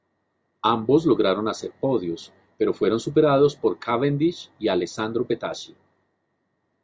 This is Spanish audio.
Ambos lograron hacer podios, pero fueron superados por Cavendish y Alessandro Petacchi.